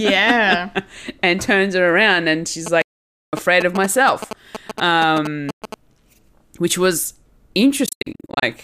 yeah and turns her around and she's like afraid of myself um which was interesting like